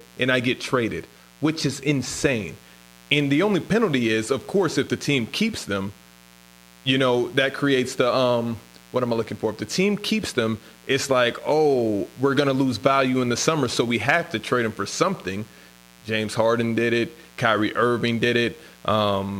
and I get traded, which is insane. And the only penalty is, of course, if the team keeps them, you know, that creates the um what am I looking for? If the team keeps them, it's like, oh, we're going to lose value in the summer. So we have to trade them for something. James Harden did it. Kyrie Irving did it. Um,